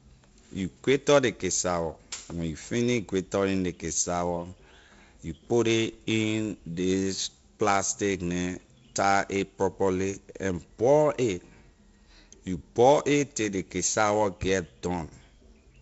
you gritter ley cassawor when you finish grittering ley cassawor you put ley in ley plastic neh tie a properly and boil it you boil a till ley cassawor get done